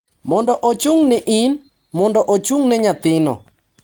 mondo ochung’ne in, mondo ochung’ne nyathino.